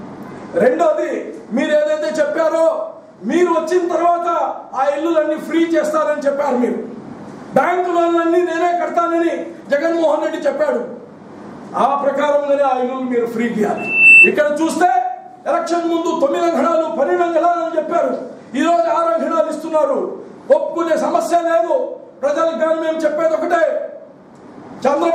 రెండోది మీరు ఏదైతే చెప్పారో మీరు వచ్చిన తర్వాత ఆ ఇల్లులన్నీ ఫ్రీ చేస్తారని చెప్పారు మీరు బ్యాంకు లోన్లన్నీ నేనే కడతానని జగన్మోహన్ రెడ్డి చెప్పాడు ఆ ప్రకారంగానే ఆ ఇల్లు మీరు ఫ్రీ చేయాలి ఇక్కడ చూస్తే ఎలక్షన్ ముందు తొమ్మిది గణాలు పన్నెండు అంగళాలు అని చెప్పారు ఈరోజు ఆరోగ్యాలు ఇస్తున్నారు ఒప్పుకునే సమస్య లేదు ప్రజలకు కానీ మేము చెప్పేది ఒకటే చంద్రబాబు